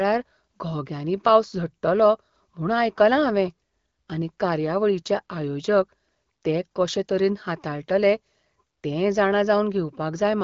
वेळार घोग्यांनी पावस झडटलो म्हूण आयकलां हांवें आनी कार्यवळीचे आयोजक तें कशे तरेन हाताळटले तें जाणा जावन घेवपाक जाय